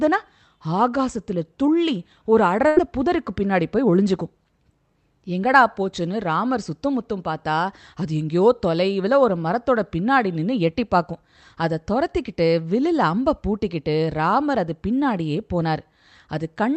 ஆகாசத்துல துள்ளி ஒரு அடர்ந்த புதருக்கு பின்னாடி போய் ஒளிஞ்சுக்கும் எங்கடா போச்சுன்னு ராமர் சுத்தும் முத்தும் பார்த்தா அது எங்கேயோ தொலைவில் ஒரு மரத்தோட பின்னாடி நின்று எட்டி பார்க்கும் அதை துரத்திக்கிட்டு வில்லில் அம்பை பூட்டிக்கிட்டு ராமர் அது பின்னாடியே போனார் அது